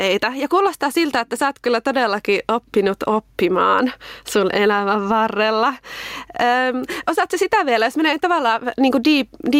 ja kuulostaa siltä, että sä oot kyllä todellakin oppinut oppimaan sun elämän varrella. Öm, osaatko sitä vielä, jos menee tavallaan niin kuin diip,